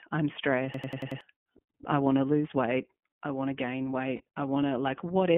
I'm stressed, I want to lose weight, I want to gain weight, I want to like whatever